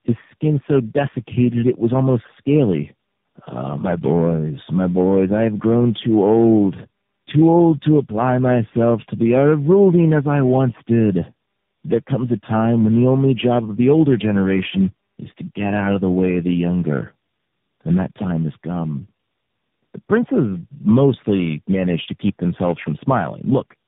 his skin so desiccated it was almost scaly. Ah, my boys, my boys, I have grown too old, too old to apply myself to the art of ruling as I once did. There comes a time when the only job of the older generation is to get out of the way of the younger. And that time has come. The princes mostly managed to keep themselves from smiling. Look,